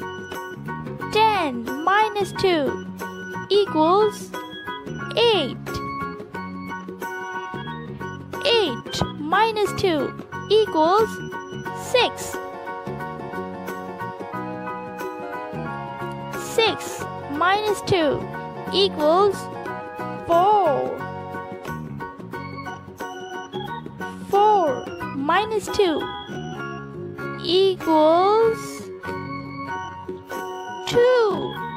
Ten minus two equals eight. Eight minus two equals six. minus 2 equals 4. 4 minus 2 equals 2.